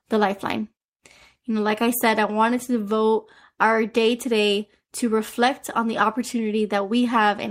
the lifeline. You know, like I said, I wanted to devote our day today to reflect on the opportunity that we have in